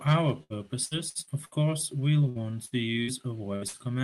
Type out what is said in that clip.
our purposes, of course, we'll want to use a voice